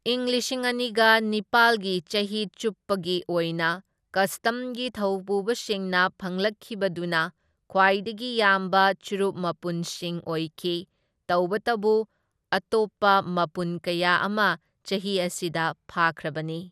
ꯏꯪ ꯂꯤꯁꯤꯡ ꯑꯅꯤꯒ ꯅꯤꯄꯥꯜꯒꯤ ꯆꯍꯤ ꯆꯨꯞꯄꯒꯤ ꯑꯣꯢꯅ ꯀꯁꯇꯝꯒꯤ ꯊꯧꯄꯨꯕꯁꯤꯡꯅ ꯐꯪꯂꯛꯈꯤꯕꯗꯨꯅ ꯈ꯭ꯋꯥꯢꯗꯒꯤ ꯌꯥꯝꯕ ꯆꯨꯔꯨꯞ ꯃꯄꯨꯟꯁꯤꯡ ꯑꯣꯢꯈꯤ, ꯇꯧꯕꯇꯕꯨ ꯑꯇꯣꯞꯄ ꯃꯄꯨꯟ ꯀꯌꯥ ꯑꯃ ꯆꯍꯤ ꯑꯁꯤꯗ ꯐꯥꯈ꯭ꯔꯕꯅꯤ꯫